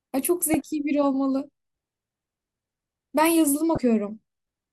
Ay, çok zeki biri olmalı. Ben yazılım okuyorum.